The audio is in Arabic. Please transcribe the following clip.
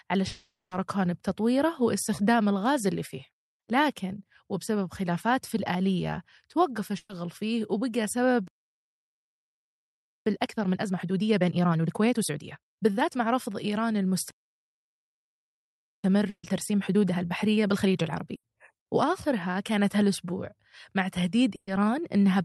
علشان يتشاركون بتطويره واستخدام الغاز اللي فيه لكن وبسبب خلافات في الآلية توقف الشغل فيه وبقى سبب الأكثر من أزمة حدودية بين إيران والكويت والسعودية بالذات مع رفض إيران المستمر لترسيم حدودها البحرية بالخليج العربي وآخرها كانت هالأسبوع مع تهديد إيران أنها